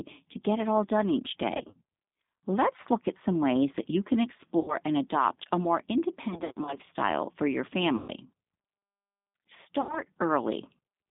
to get it all done each day. Let's look at some ways that you can explore and adopt a more independent lifestyle for your family. Start early.